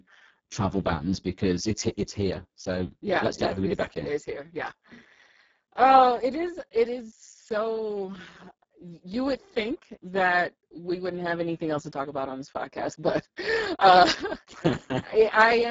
travel bans because it's it's here. So yeah, let's let everybody back in. It's here. Yeah. Oh, it is. It is so. You would think that we wouldn't have anything else to talk about on this podcast, but uh, I, I